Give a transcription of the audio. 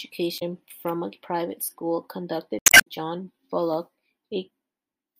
education from a private school conducted John Bullock, a